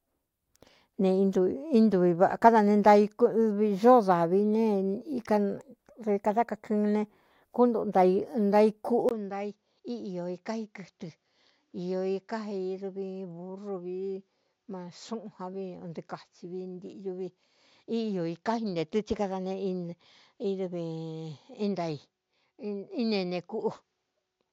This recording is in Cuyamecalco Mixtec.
Neinv vakáda ne nav ñóó dāvi nei kadá kakɨɨn ne kúntoꞌo nai ntai kúꞌú nai íꞌi ō ika í kɨtɨ iō īká ei duvi būrru vi ma súꞌun jan viño ntɨɨ katsi vi ntiꞌɨ dvi íꞌiō iká inte tɨ tsí kada nee vaíne e kúꞌu